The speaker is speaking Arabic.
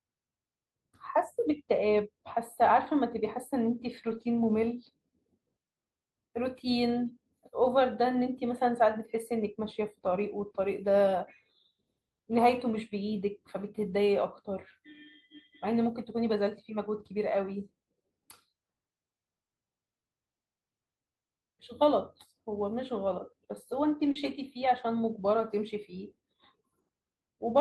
حاسة باكتئاب حاسة عارفة لما تبقي حاسة ان انت في روتين ممل روتين اوفر ده ان انت مثلا ساعات بتحسي انك ماشية في طريق والطريق ده نهايته مش بإيدك فبتتضايقي اكتر مع ان ممكن تكوني بذلتي فيه مجهود كبير قوي مش غلط هو مش غلط بس هو انت مشيتي فيه عشان مجبرة تمشي فيه